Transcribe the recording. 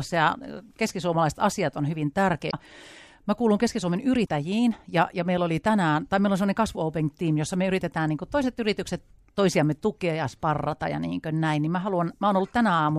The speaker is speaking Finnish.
ja keskisuomalaiset asiat on hyvin tärkeitä, Mä kuulun Keski-Suomen yrittäjiin ja, ja meillä oli tänään, tai meillä on sellainen kasvu open team, jossa me yritetään niin toiset yritykset toisiamme tukea ja sparrata ja niin kuin näin. Niin mä, haluan, mä oon ollut tänä aamuna